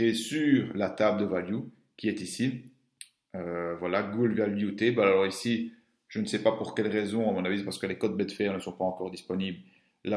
sur la table de value qui est ici, euh, voilà, Google Value Table, bah, alors ici, je ne sais pas pour quelle raison, à mon avis, parce que les codes Betfair ne sont pas encore disponibles la